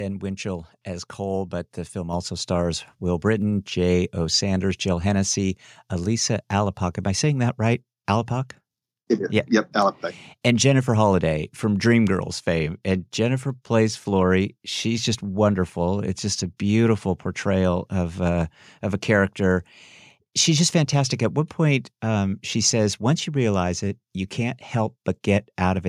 Ben Winchell as Cole, but the film also stars Will Britain, Jay O. Sanders, Jill Hennessy, Elisa Alapak. Am I saying that right? Alapak? Yeah. Yep, Alapak. And Jennifer Holliday from Dreamgirls fame. And Jennifer plays Flory. She's just wonderful. It's just a beautiful portrayal of uh, of a character. She's just fantastic. At one point, um, she says, "Once you realize it, you can't help but get out of